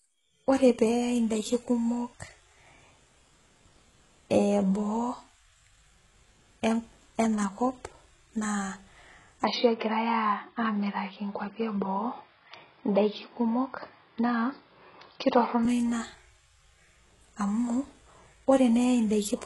ore pee eyai ndaiki kumok boo enakop ashu engirae emiraki nkwapi eboo ndaiki kumok naa kitoronok ina amu ootenayi ndaiki